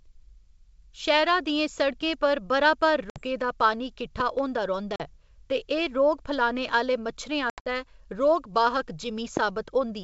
शैह्‌रा दियें सड़कें पर ब'रा भर रुके दा पानी किट्ठा होंदा रौंह्‌‌‌दा ते एह्‌‌ रोग फलाने आह्‌‌‌ले मच्छरें आस्तै रोग वाहक जिमीं साबत होंदी